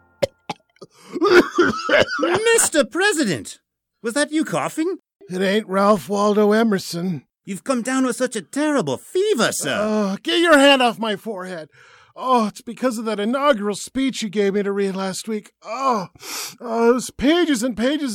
accident. Was that you coughing? It ain't Ralph Waldo Emerson. You've come down with such a terrible fever, sir. Oh, get your hand off my forehead. Oh, it's because of that inaugural speech you gave me to read last week. Oh, oh, it was pages and pages